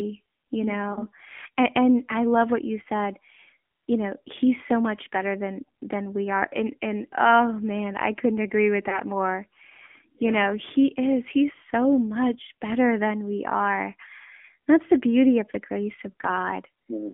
you mm-hmm. know. Mm-hmm. And, and I love what you said. You know, he's so much better than than we are. And and oh man, I couldn't agree with that more. You yeah. know, he is. He's so much better than we are. That's the beauty of the grace of God. Mm-hmm.